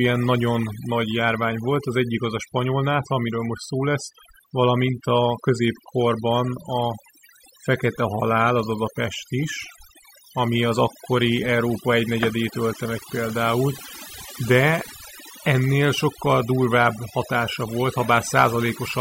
ilyen nagyon nagy járvány volt, az egyik az a spanyol nátha, amiről most szó lesz, valamint a középkorban a Fekete Halál, azaz a Pest is, ami az akkori Európa egynegyedét ölte meg például, de ennél sokkal durvább hatása volt, ha bár százalékosan